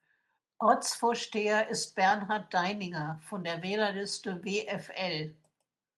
Ortsvorsteher ist "Bernhard Deininger" von der Wählerliste "WfL".